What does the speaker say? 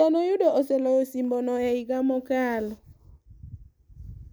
noyudo oseloyo osimbono e higa mokalo.